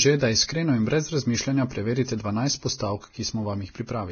že, da iskreno in brez razmišljanja preverite dvanajst postavk, ki smo vam jih pripravili.